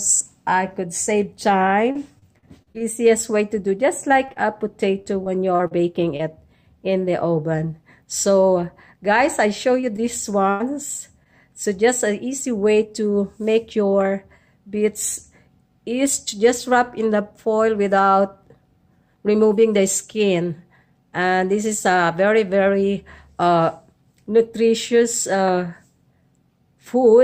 I could save time. Easiest way to do, just like a potato when you are baking it in the oven. So guys, I show you these ones. So just an easy way to make your bits is just wrapped in the foil without removing the skin. And this is a very, very uh, nutritious uh, food